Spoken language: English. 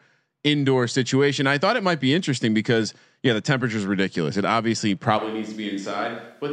indoor situation. I thought it might be interesting because yeah, the temperature is ridiculous. It obviously probably needs to be inside, but